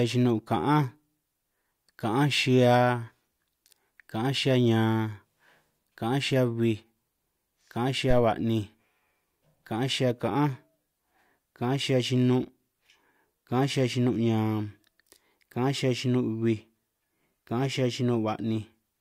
yinun' kaanj, kaanj xihia, kaanj xihia ñan, kaanj xihia bbij, kaanj xihia ba'ninj, kaanj xihia kaanj, kaanj xihia yinun', kaanj xihia yinun' ñan, kaanj xihia yinun' bbij, kaanj xihia yinun' ba'ninj,